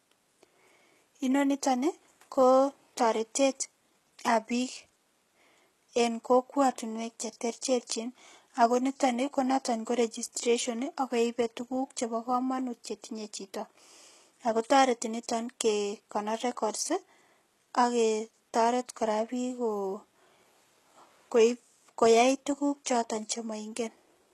Inoniton ko toretetab biik en kokwatinwek che terterchin ako nitokni ko registration akeip tuguuk chebo kamanut chetiye chito ako toreti nito kekonor records ake toret kora biik koip koyai tuguuk choto che maingen.